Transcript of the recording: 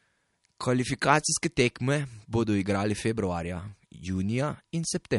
Kvalifikacijske tekme bodo igrali februarja, junija in